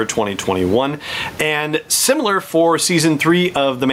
2021. And similar for season three of The